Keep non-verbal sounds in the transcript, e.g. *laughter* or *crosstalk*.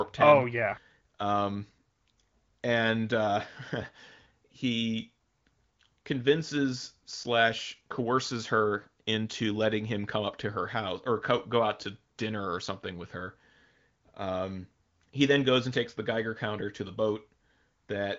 warp ten. Oh yeah. Um, and uh, *laughs* he convinces slash coerces her into letting him come up to her house or co- go out to dinner or something with her. Um, he then goes and takes the Geiger counter to the boat that